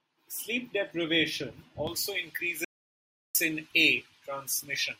Sleep deprivation also increases orexin-A transmission.